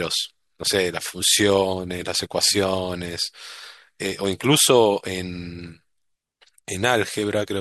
No sé, las funciones, las ecuaciones, eh, o incluso en, en álgebra, creo